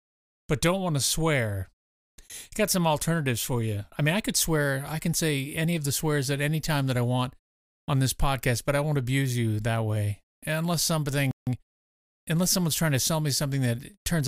but don't want to swear, I got some alternatives for you. I mean, I could swear, I can say any of the swears at any time that I want on this podcast, but I won't abuse you that way. Unless something, unless someone's trying to sell me something that turns